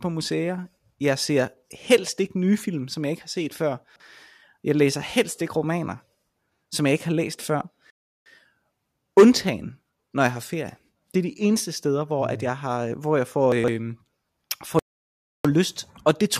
på museer. Jeg ser helst ikke nye film, som jeg ikke har set før. Jeg læser helst ikke romaner, som jeg ikke har læst før. Undtagen, når jeg har ferie. Det er de eneste steder, hvor, at jeg, har, hvor jeg får, øh, får lyst. Og det